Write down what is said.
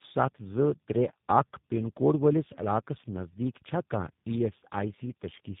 ستھَ، زٕ، ترے، اکھ، پِن کوڈ وٲلِس علاقس نزدیٖک چھا کانٛہہ ایی ایس آٮٔۍ سی تشخیٖصی